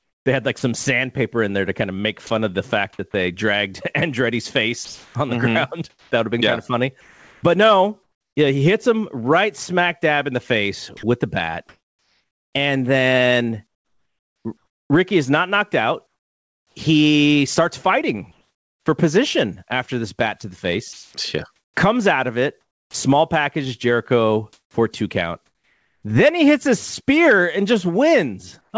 they had like some sandpaper in there to kind of make fun of the fact that they dragged Andretti's face on the mm-hmm. ground. That would have been yeah. kind of funny. But no, yeah, he hits him right smack dab in the face with the bat. And then Ricky is not knocked out. He starts fighting for position after this bat to the face. Yeah. Comes out of it, small package Jericho for two count. Then he hits a spear and just wins. I